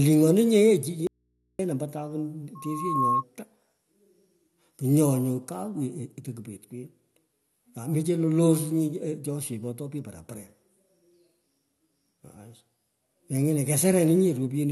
ling'onu, nye yech. ombi taun ata. Kanyoghei, nyu κου chelolos cho shepotoi pich poraporen ao pengine kesaserinyi, ropyeniku